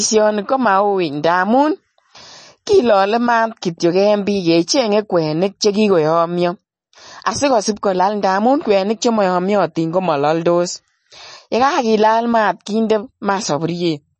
boisioni komawui ndamuun kilale maat kityoi en Bii kechengei kwenik chekikoyamyai asi kosipkolal ngamuun ndamuun kwenik che maa yamyantiin ii ko ma laldos ye kakilaal maat ii kinde ama saburuiet